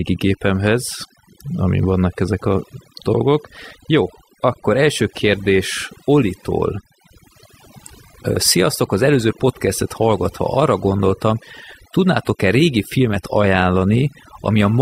régi gépemhez, ami vannak ezek a dolgok. Jó, akkor első kérdés Olitól. Sziasztok, az előző podcastet hallgatva arra gondoltam, tudnátok-e régi filmet ajánlani, ami a mai